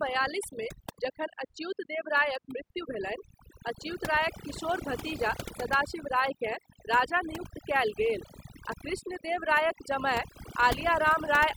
बयालिसमे जखन अच्युत देव रायक मृत्यु भेलनि, अच्युत रायक किशोर भतीजा सदाशिव रायकेँ राजा नियुक्त कयल गेल, आ कृष्णदेव रायक जमाय आलिया राम राय